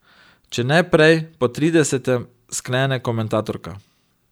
Če ne prej, po tridesetem, sklene komentatorka.